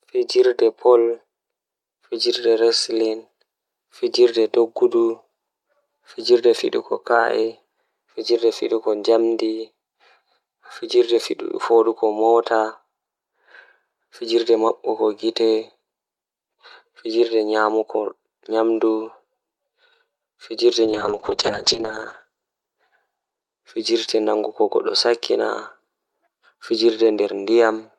Taalel taalel jannata booyel, Woodi faaturu feere don dilla sei o hefti gel dande irin hundeeji be fawnata be mai be watta haa dande do sei o yaarani baba ladde ovi laaru komi hefti baba ladde man bo sei yahi sori haa lumo o waddini be seede man be sendi